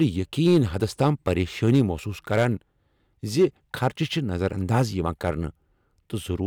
یقین حدس تام پریشانی محسوس کران ز خرچہٕ چھ نظر انداز یوان کرنہٕ، تہٕ